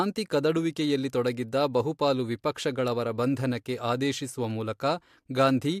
ಶಾಂತಿ ಕದಡುವಿಕೆಯಲ್ಲಿ ತೊಡಗಿದ್ದ ಬಹುಪಾಲು ವಿಪಕ್ಷಗಳವರ ಬಂಧನಕ್ಕೆ ಆದೇಶಿಸುವ ಮೂಲಕ ಗಾಂಧಿ